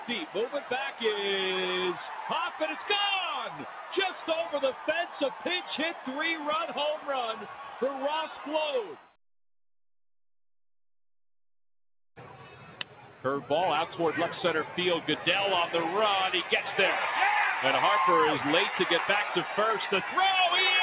deep. Moving back is Hop, and it's gone. Just over the fence, a pinch hit three-run home run for Ross Curve Curveball out toward left center field. Goeddel on the run. He gets there. And Harper is late to get back to first. The throw, he